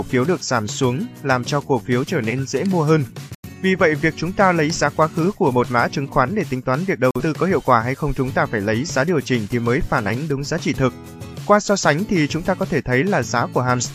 phiếu được giảm xuống, làm cho cổ phiếu trở nên dễ mua hơn. Vì vậy, việc chúng ta lấy giá quá khứ của một mã chứng khoán để tính toán việc đầu tư có hiệu quả hay không chúng ta phải lấy giá điều chỉnh thì mới phản ánh đúng giá trị thực. Qua so sánh thì chúng ta có thể thấy là giá của hàm